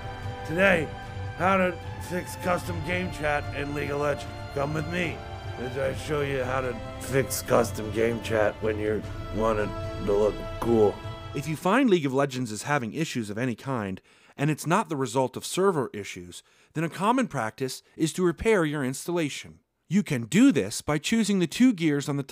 Today, how to fix custom game chat in League of Legends. Come with me as I show you how to fix custom game chat when you want wanting to look cool. If you find League of Legends is having issues of any kind, and it's not the result of server issues, then a common practice is to repair your installation. You can do this by choosing the two gears on the